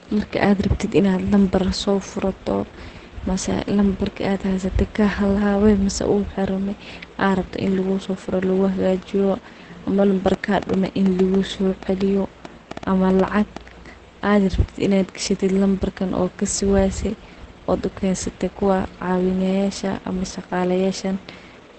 Marki ad rabtid in ad nambar sofurato, mase nambarki ad hasate kahalawe, mise uu xirme aa rabto in lugusofuro lugudohagajiyo, nambar kadume soceshani rabtid ama len cusub hada soceshani rabtid intas uu fududeyah